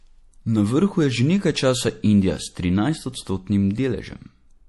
Na vrhu je že nekaj časa Indija s trinajstodstotnim deležem.